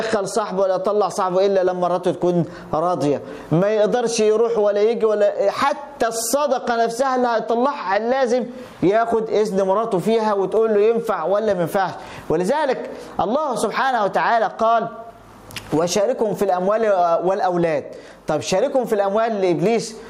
يدخل صاحبه ولا يطلع صاحبه الا لما مراته تكون راضيه ما يقدرش يروح ولا يجي ولا حتى الصدقه نفسها اللي هيطلعها لازم ياخد اذن مراته فيها وتقول له ينفع ولا ما ينفعش ولذلك الله سبحانه وتعالى قال وشاركهم في الاموال آه، والاولاد طب شاركهم في الاموال لابليس